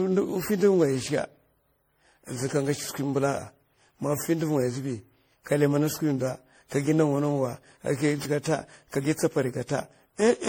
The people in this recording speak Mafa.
fi nduv ngaya azhè azina ka ngèchè skwi, man fi nduv ngaya azbi azina kalamana a skwi ndo ka gi ndawa ndawa